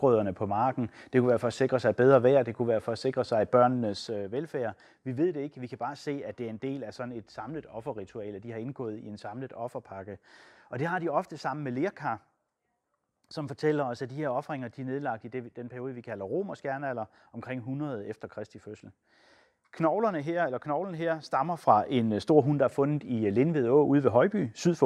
afgrøderne på marken, det kunne være for at sikre sig bedre vejr, det kunne være for at sikre sig børnenes øh, velfærd. Vi ved det ikke, vi kan bare se, at det er en del af sådan et samlet offerritual, at de har indgået i en samlet offerpakke. Og det har de ofte sammen med lerkar, som fortæller os, at de her offringer de er nedlagt i den periode, vi kalder romersk jernalder, omkring 100 efter Kristi fødsel. Knoglerne her, eller knoglen her, stammer fra en øh, stor hund, der er fundet i øh, Lindved Å ude ved Højby, syd for